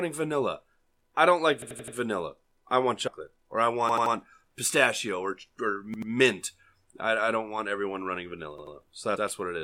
running vanilla. I don't like vanilla. I want chocolate, or I want pistachio, or, or mint. I, I don't want everyone running vanilla. So that's that's what it